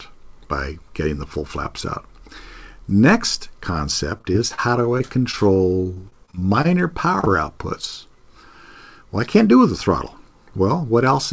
by getting the full flaps out. Next concept is how do I control minor power outputs? Well, I can't do with the throttle. Well, what else